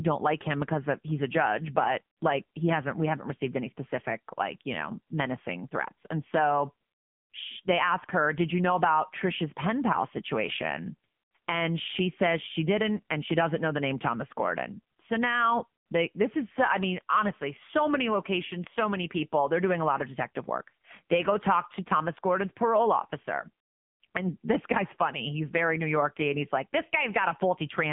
don't like him because of, he's a judge, but like he hasn't, we haven't received any specific, like, you know, menacing threats. And so they ask her, Did you know about Trisha's pen pal situation? And she says she didn't, and she doesn't know the name Thomas Gordon. So now they, this is, I mean, honestly, so many locations, so many people, they're doing a lot of detective work. They go talk to Thomas Gordon's parole officer. And this guy's funny. He's very New Yorky, and he's like, this guy's got a faulty